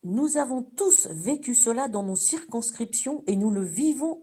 Nous avons tous vécu cela dans nos circonscriptions, et nous le vivons